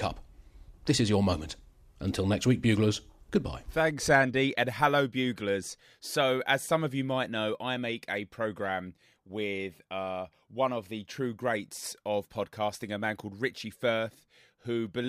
up. This is your moment. Until next week, Buglers, Goodbye. Thanks, Andy, and hello, buglers. So, as some of you might know, I make a program with uh, one of the true greats of podcasting, a man called Richie Firth, who